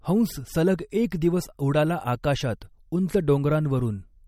हंस सलग एक दिवस उडाला आकाशात, उंच डॊंगरां वरुन.